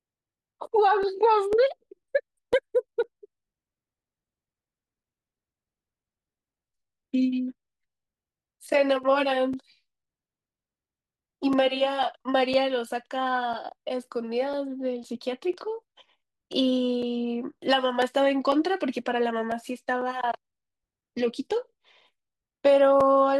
Juan Gabriel. Y se enamoran. Y María, María lo saca a escondidas del psiquiátrico. Y la mamá estaba en contra porque para la mamá sí estaba loquito. Pero al